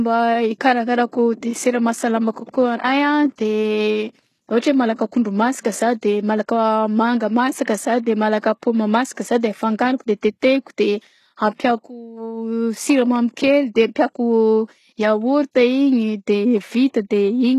Fomba hikarakarako desera mahasalama kokoa anahy a de ôhatra hoe malaka ankondro masaka zah de malaka manga masaka za de malaka pôma masaka de fangaroko de tetehiko de ampiàko siramamy kely de ampiako yaourt igny de vita de ignyno